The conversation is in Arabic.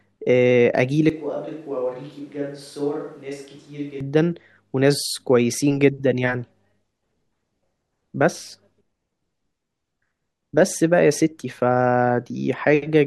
آه، اجيلك واقابلك واوريكي بجد الصور ناس كتير جدا وناس كويسين جدا يعني بس بس بقى يا ستي فدي حاجة